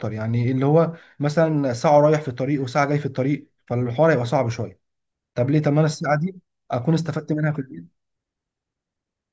يعني اللي هو مثلا ساعه رايح في الطريق وساعه جاي في الطريق فالحوار هيبقى صعب شويه طب ليه طب ما انا الساعه دي اكون استفدت منها في البيت